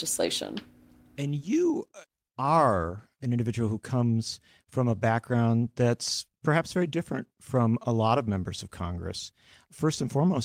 legislation and you are an individual who comes from a background that's perhaps very different from a lot of members of Congress. First and foremost,